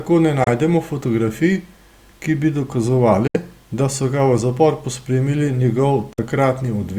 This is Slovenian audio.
tako ne najdemo fotografij, ki bi dokazovale, da so ga v zapor pospremili njegov takratni